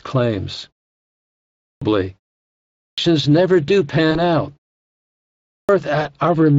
claims. Predictably, the predictions never do pan out. worth our